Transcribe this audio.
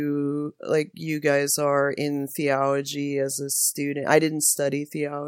you, like you guys are in theology as a student, I didn't study